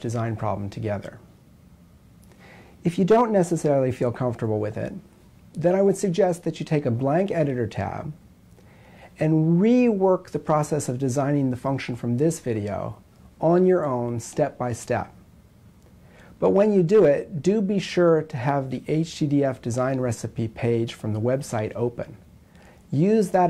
design problem together. If you don't necessarily feel comfortable with it, then I would suggest that you take a blank editor tab and rework the process of designing the function from this video on your own step by step. But when you do it, do be sure to have the HTDF design recipe page from the website open. Use that